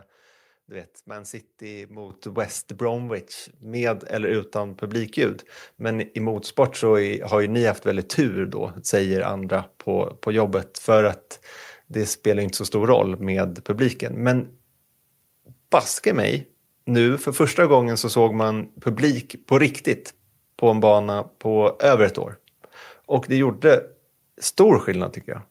du vet, Man City mot West Bromwich med eller utan publikljud. Men i motsport så har ju ni haft väldigt tur då, säger andra på, på jobbet, för att det spelar inte så stor roll med publiken. Men baske mig nu för första gången så såg man publik på riktigt på en bana på över ett år. Och det gjorde stor skillnad tycker jag.